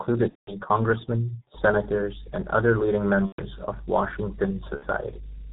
included congressmen, senators, and other leading members of Washington society.